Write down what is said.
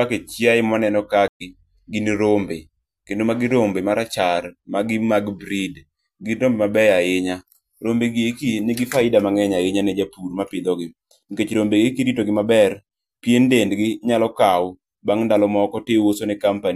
kaka chiaye mawaneno kae gi gin rombe, kendo magi rombe marachar, magi mag breed, gin rombe mabeyo ahinya. Rombe gieki nigi faida mangeny ahinya ne japur marito gi nikech rombegi kirito gi maber, pien dendgi inyalo kaw bang' ndalo moko tiuso ne company